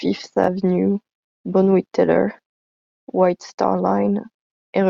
Fifth Avenue, Bonwit Teller, White Star Line et